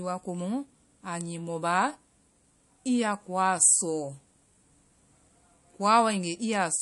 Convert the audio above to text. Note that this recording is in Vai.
waa komu a nui mɔ ba ai ya kowaa sɔɔ, i waŋga, kowaa